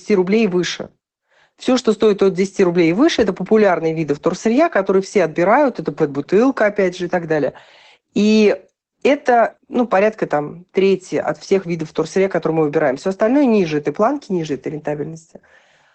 рублей и выше. Все, что стоит от 10 рублей и выше, это популярные виды вторсырья, которые все отбирают. Это пэт-бутылка, опять же, и так далее. И это ну, порядка там трети от всех видов вторсырья, которые мы выбираем. Все остальное ниже этой планки, ниже этой рентабельности.